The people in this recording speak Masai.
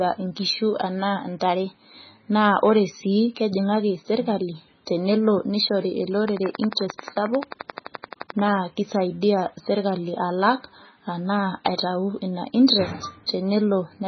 nkishu anaa ntare. naa ore sii kejing'aki sirkali tenelo nishori ele orere interest sapuk, naa kisaidia sirkali alak ashu itau ina interest tenelo